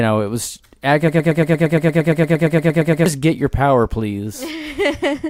know, it was Agatha just get your power, please.